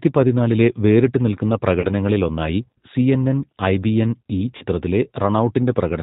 പതിനാലിലെ വേറിട്ടുനിൽക്കുന്ന പ്രകടനങ്ങളിൽ ഒന്നായി സിഎൻഎൻ ഐബിഎൻ ഈ ചിത്രത്തിലെ റണൗട്ടിന്റെ പ്രകടനത്തെ